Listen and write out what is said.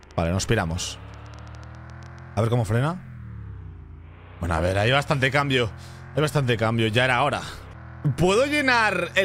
Vale, nos piramos. A ver cómo frena. Bueno, a ver, hay bastante cambio. Hay bastante cambio. Ya era hora. ¿Puedo llenar